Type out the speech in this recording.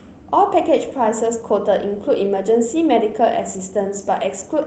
all package prices quoted include emergency medical assistance but exclude